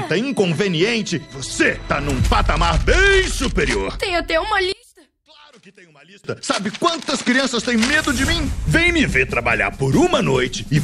é. inconveniente. Você tá num patamar bem superior. Tem até uma lista. Claro que tem uma lista. Sabe quantas crianças têm medo de mim? Vem me ver trabalhar por uma noite e